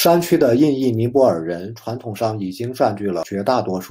山区的印裔尼泊尔人传统上已经占据绝大多数